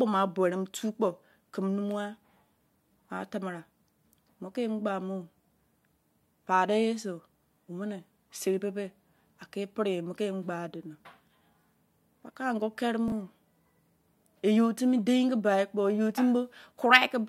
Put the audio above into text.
akpma b oweremi tuo kpo keme numughan. atamaean, mo kemu gbamo pade ye se omune seri bebe ake pore ye kemu emu gba done pake angor kere moo. egou timi dein ke bai kpo, eyou timi bo kurai ke